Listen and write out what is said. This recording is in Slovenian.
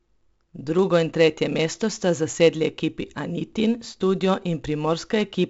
Drugo in tretje mesto sta zasedli ekipi Anitin studio in primorska ekipa